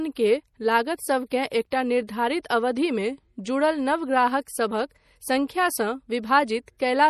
के लागतसभकेँ एकटा निर्धारित अवधिमे जुड़ल नव ग्राहकसभक संख्यासँ विभाजित कयलासँ